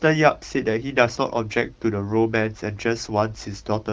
Yap said that he does not object to the romance and just wants his daughter